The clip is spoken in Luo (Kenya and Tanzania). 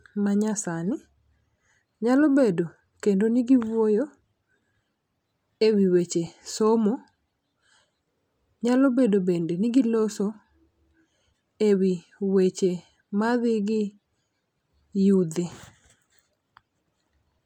manyasani .Nyalo bedo kendo ni giwuoyo ewi weche somo , nyalo bedo bende ni giloso ewi weche madhi gi yudhe.